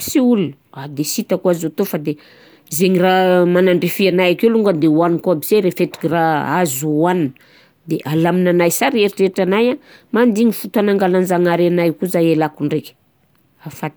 si ol, ah! De sy hitako azo hatao fa de zaigny raha manandrify anahy akeo rô kolongany de hohaniko aby se rehefa hitako hoe raha azo hohanina de alaminay sara eritreritranahy an, mandigny fotoagna angalan-Jagnahary anahy ko zahay hialako ndraiky hahafaty